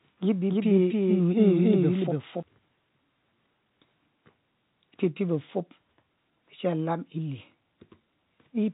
ye bi iri rir le befob e pie pie fob e che lam e'lie e